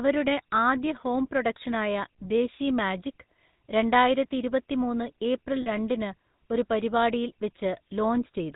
അവരുടെ ആദ്യ ഹോം പ്രൊഡക്ഷനായ ദേശി മാജിക്, രണ്ടായിരത്തിഇരുപത്തിമൂന്ന് ഏപ്രിൽ രണ്ടിന് ഒരു പരിപാടിയിൽ വെച്ച് ലോഞ്ച് ചെയ്തു.